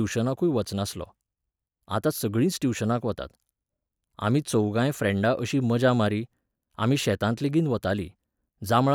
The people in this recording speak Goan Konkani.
ट्युशनाकूय वचनासलो. आतां सगळींच ट्यूशनाक वतात. आमी चौगांय फ्रँडां अशीं मजा मारी, आमी शेतांत लेगीत वतालीं, जांबळां